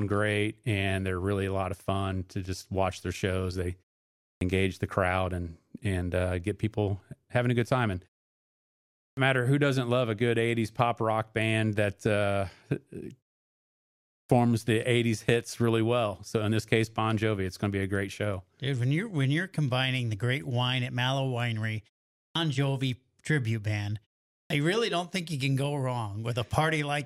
great, and they're really a lot of fun to just watch their shows. They engage the crowd and and uh, get people having a good time. And for matter, who doesn't love a good '80s pop rock band that uh, performs the 80s hits really well. So in this case, Bon Jovi, it's going to be a great show. Dude, when you're when you're combining the great wine at Mallow Winery, Bon Jovi tribute band, I really don't think you can go wrong with a party like